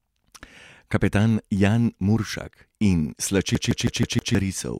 Kapetan Jan Muršak In slačilnica risov?